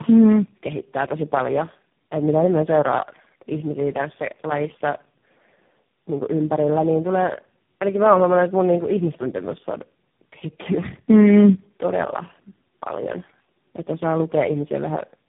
mm. kehittää tosi paljon. Et mitä enemmän seuraa ihmisiä tässä lajissa niin ympärillä, niin tulee, ainakin mä oon huomannut, että mun niin ihmistuntemus on kehittynyt mm. todella paljon. Että osaa lukea ihmisiä vähän,